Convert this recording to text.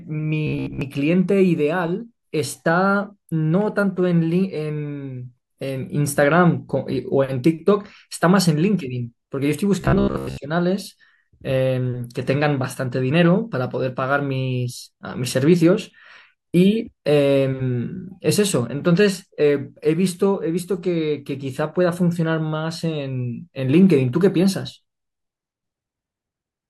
mi, mi cliente ideal está no tanto en, Li- en, en Instagram co- y- o en TikTok, está más en LinkedIn, porque yo estoy buscando profesionales em, que tengan bastante dinero para poder pagar mis, ah, mis servicios. Y em, es eso. Entonces, eh, he visto, he visto que, que quizá pueda funcionar más en, en LinkedIn. ¿Tú qué piensas?